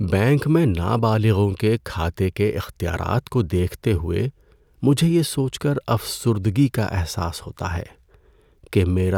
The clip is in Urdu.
بینک میں نابالغوں کے کھاتے کے اختیارات کو دیکھتے ہوئے مجھے یہ سوچ کر افسردگی کا احساس ہوتا ہے کہ میرا